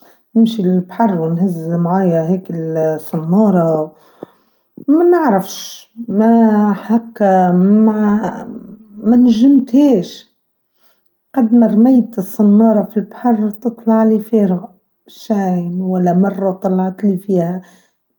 نمشي للبحر ونهز معايا هيك الصنارة ما نعرفش ما حكى ما نجمتاش قد ما رميت الصنارة في البحر تطلع لي فارغه شاي ولا مرة طلعت لي فيها